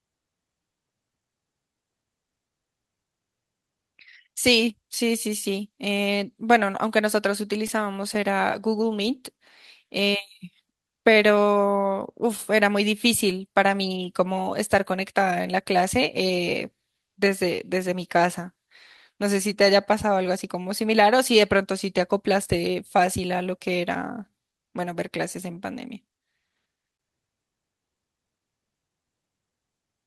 Sí, sí, sí, sí. Eh, bueno, no- aunque nosotros utilizábamos era Google Meet, eh, pero uf, era muy difícil para mí como estar conectada en la clase eh, desde, desde mi casa. No sé si te haya pasado algo así como similar o si de pronto sí te acoplaste fácil a lo que era, bueno, ver clases en pandemia.